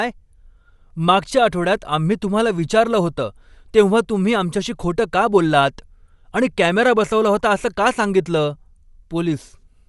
मागच्या आठवड्यात आम्ही तुम्हाला विचारलं होतं तेव्हा तुम्ही आमच्याशी खोटं का बोललात आणि कॅमेरा बसवला होता असं का सांगितलं? पोलीस